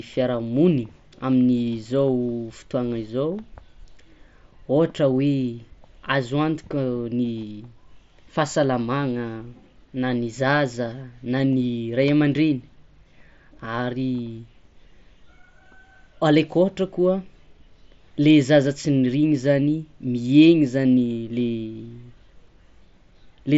fiarahamoniny amin'izao fotoagna izao ôhatra hoe azo antoka ny fahasalamagna, na ny zaza na ny ray aman-dreny ary alaiko ohatra koa le zaza tsy niriagny zany miheny zany le le